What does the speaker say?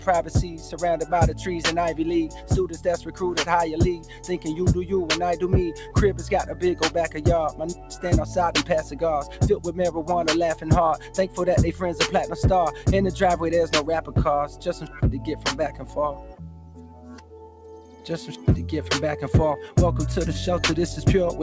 privacy, surrounded by the trees and Ivy League. Students that's recruited league, thinking you do you and I do me. Crib has got a big old backyard. My stand outside and pass cigars, filled with with marijuana, laughing hard. Thankful that they friends a platinum star. In the driveway, there's no rapper cars. Just some to get from back and forth. Just some shit to get from back and forth. Welcome to the shelter, this is pure. We'll